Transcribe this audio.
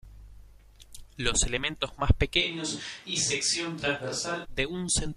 Los elementos más pequeños y sección transversal de un